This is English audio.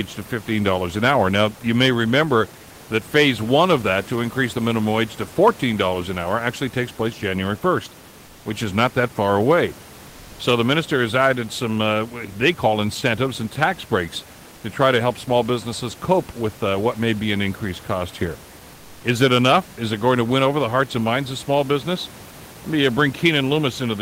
wage to $15 an hour. Now, you may remember that phase one of that to increase the minimum wage to $14 an hour actually takes place January 1st, which is not that far away. So the minister has added some, uh, they call incentives and tax breaks to try to help small businesses cope with uh, what may be an increased cost here. Is it enough? Is it going to win over the hearts and minds of small business? Let me uh, bring Keenan Loomis into